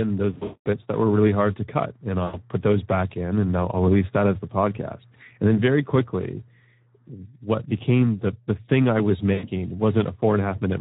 in those little bits that were really hard to cut and i'll put those back in and i'll, I'll release that as the podcast and then very quickly what became the, the thing i was making wasn't a four and a half minute